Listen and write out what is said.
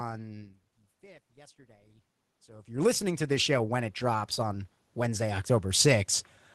on the 5th yesterday. So if you're listening to this show when it drops on Wednesday, October 6th,